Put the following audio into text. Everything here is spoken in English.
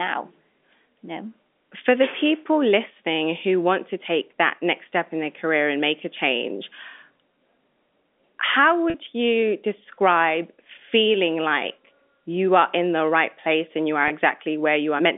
now. No. For the people listening who want to take that next step in their career and make a change, how would you describe feeling like you are in the right place and you are exactly where you are meant